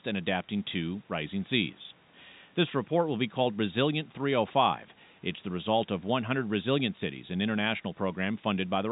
and adapting to rising seas. This report will be called Resilient 305. It's the result of 100 Resilient Cities, an international program funded by the